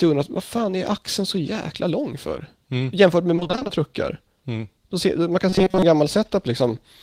undrat, vad fan är axeln så jäkla lång för? Mm. Jämfört med moderna truckar. Mm. Se, man kan se på en gammal setup liksom,